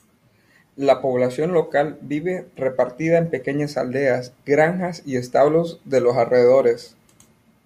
La población local vive repartida en pequeñas aldeas, granjas y establos de los alrededores.